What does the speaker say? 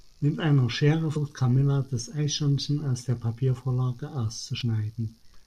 Mit einer Schere versucht Camilla das Eichhörnchen aus der Papiervorlage auszuschneiden.